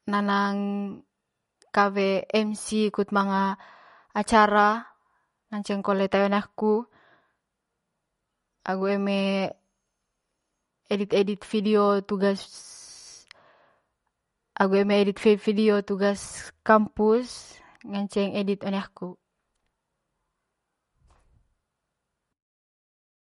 nanag kawe emcsi kut manga acara ngaceng kole tae one aku agu eme edit edit vidio agu agu eme edit vidio tugas kampus ngaceng edit one aku.